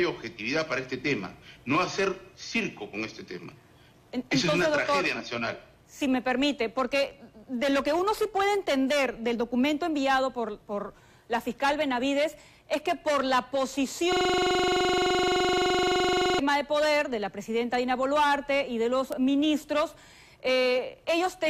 y objetividad para este tema, no hacer circo con este tema. es una tragedia nacional. Si me permite, porque de lo que uno sí puede entender del documento enviado por, por la fiscal Benavides es que por la posición esquema de poder de la presidenta Dina Boluarte y de los ministros, eh, ellos